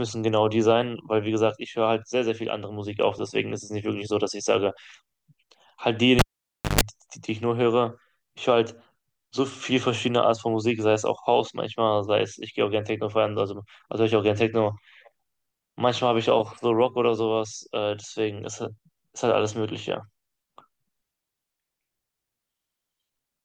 müssen genau die sein, weil wie gesagt, ich höre halt sehr, sehr viel andere Musik auf. Deswegen ist es nicht wirklich so, dass ich sage, halt diejenigen die, die ich nur höre. Ich höre halt so viel verschiedene Art von Musik, sei es auch House manchmal, sei es, ich gehe auch gerne Techno feiern, also, also höre ich auch gerne Techno. Manchmal habe ich auch so Rock oder sowas, äh, deswegen ist, halt- ist halt alles möglich, ja.